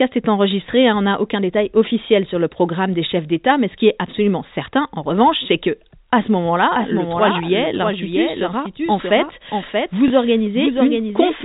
est enregistré, on n'a aucun détail officiel sur le programme des chefs d'État, mais ce qui est absolument certain, en revanche, c'est que à ce moment-là, le 3 juillet, l'Institut sera en fait, vous organisez une